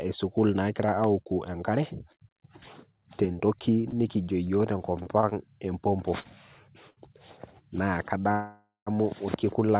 e sukuul nagira aoku enkare tentoki nikijo iyiok tenkop aang' empompo. Naa kadamu olkekun